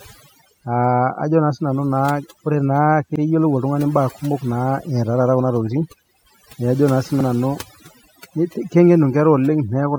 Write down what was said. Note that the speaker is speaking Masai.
ore naa keyiolou oltung'ani mbaa kumok etaa Kuna tokitin kengenu enkera oleng neeku